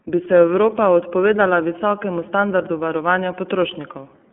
Bi se Evropa odpovedala visokemu standardu varovanja potrošnikov?